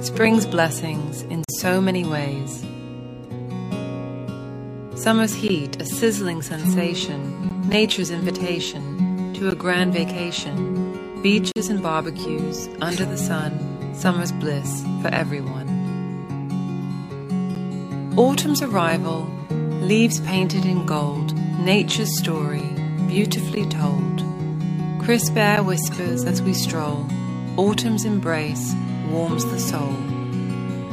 spring's blessings in so many ways. Summer's heat, a sizzling sensation, nature's invitation to a grand vacation, beaches and barbecues, under the sun, summer's bliss for everyone. Autumn's arrival Leaves painted in gold, nature's story, beautifully told. Crisp air whispers as we stroll, autumn's embrace warms the soul.